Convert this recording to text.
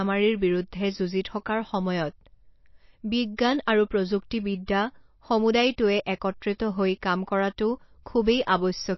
মহামাৰীৰ বিৰুদ্ধে যুঁজি থকাৰ সময়ত বিজ্ৎান আৰু প্ৰযুক্তিবিদ্যা সমুদায়টোৱে একত্ৰিত হৈ কাম কৰাটো খুবেই